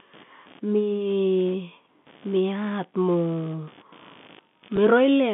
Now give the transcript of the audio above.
me hat mo me roleng